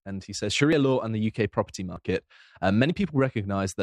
And he says Sharia law and the UK property market. Uh, many people recognize